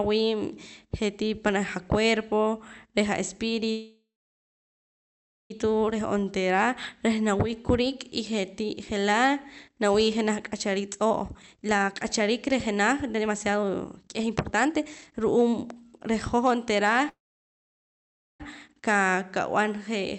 awiib' je'tii panaj acuerpo reh a espíritu reh onteera reh nawii' kurik y je'tii je'laa' nawii' jenaj ak'achariik tz'oo' la k'achariik reh jenaj re're' demaciado k'eh importante ru'uum reh hoj onteera ka kab'an jee